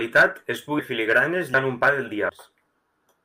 l'actualitat, es puguin filigranes llescant un pa del dia abans.